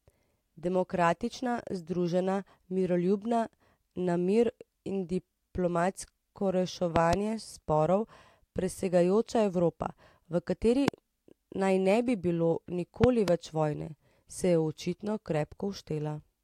Demokratična, združena, miroljubna, na mir in diplomatsko reševanje sporov prisegajoča Evropa, v kateri naj ne bi bilo nikoli več vojne, se je očitno krepko uštela.